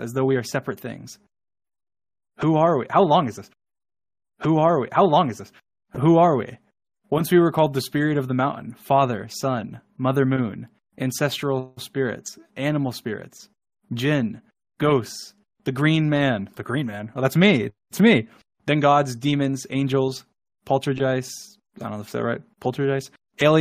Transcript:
as though we are separate things. Who are we? How long is this? Who are we? Once we were called the spirit of the mountain, father, sun, mother moon, ancestral spirits, animal spirits, jinn, ghosts, the green man, the green man. Oh, that's me. It's me. Then gods, demons, angels, poltergeists. I don't know if that's right. Poltergeists,